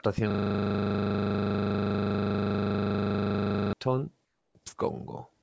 adaptación Crichton, "Congo".